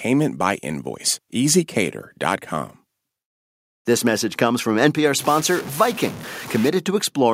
payment by invoice, ezcater.com. This message comes from NPR sponsor Viking, committed to exploring